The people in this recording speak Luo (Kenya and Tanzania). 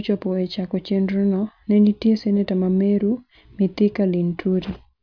ochopo e chako chenrono, ne nitie Seneta ma Meru, Mithika Linturi,